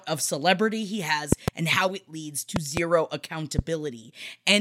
of celebrity he has and how it leads to zero accountability. And